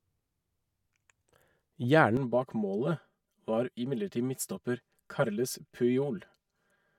Hjernen bak målet var imidlertid midtstopper Carles Puyol.